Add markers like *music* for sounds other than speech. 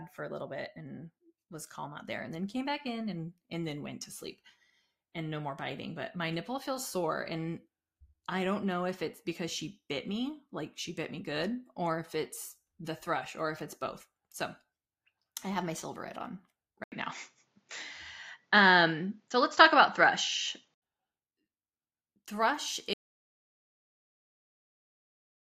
for a little bit and was calm out there and then came back in and and then went to sleep and no more biting, but my nipple feels sore and I don't know if it's because she bit me, like she bit me good, or if it's the thrush, or if it's both. So I have my silver on right now. *laughs* um, so let's talk about thrush. Thrush talking